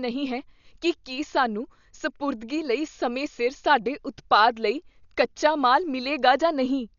ਨਹੀਂ ਹੈ ਕੀ ਕੀ ਸਾਨੂੰ ਸਪੁਰਦਗੀ ਲਈ ਸਮੇਂ ਸਿਰ ਸਾਡੇ ਉਤਪਾਦ ਲਈ ਕੱਚਾ ਮਾਲ ਮਿਲੇਗਾ ਜਾਂ ਨਹੀਂ।